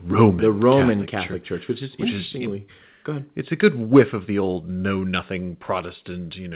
Roman the Roman Catholic, Catholic Church, Church, which is which interestingly is, Go ahead. It's a good whiff of the old know nothing Protestant, you